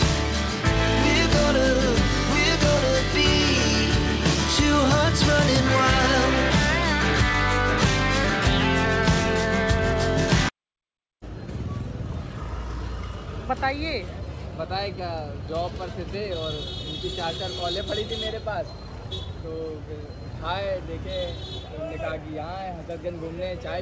बताइए बताए क्या जॉब पर से थे और उनकी चार चार कॉले पड़ी थी मेरे पास तो खाए देखे उन्होंने कहा कि यहाँ आए हजरतगंज घूमने चाय